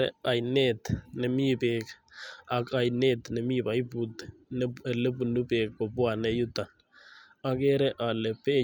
ainet nemi beek ak ainet nemi poiput elepun beek kobwone yuto akere ale